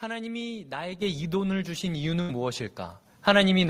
하나님이 나에게 이 돈을 주신 이유는 무엇일까? 하나님이